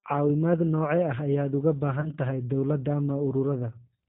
Caawimaad noocee ah ayaad uga baahan tahay dawladda ama ururada?